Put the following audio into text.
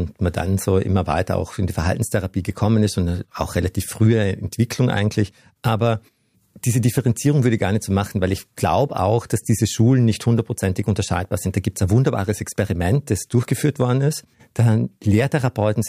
und man dann so immer weiter auch in die Verhaltenstherapie gekommen ist und auch relativ frühe Entwicklung eigentlich. Aber diese Differenzierung würde ich gar nicht so machen, weil ich glaube auch, dass diese Schulen nicht hundertprozentig unterscheidbar sind. Da gibt es ein wunderbares Experiment, das durchgeführt worden ist. Dann Lehrtherapeuten sind